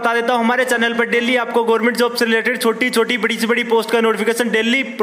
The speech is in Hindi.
बता देता हूँ हमारे चैनल पर डेली आपको गवर्नमेंट जॉब से रिलेटेड छोटी छोटी बड़ी से बड़ी पोस्ट का नोटिफिकेशन डेली